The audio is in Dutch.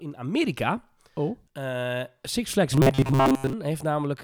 in Amerika. Oh. Eh, Six Flags Magic Mountain heeft namelijk